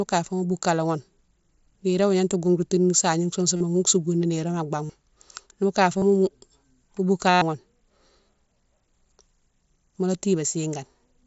kagne fo mo boukalé ghoune niroma wo gnata gongoutouni sahigne sousouma wo soubouni nirone an mbaghma nimo kaye fo mo mo boukalé ghoune mola tibé sighane.